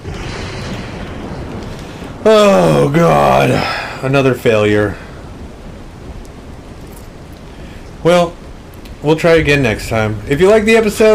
Oh god. Another failure. Well, we'll try again next time. If you like the episode,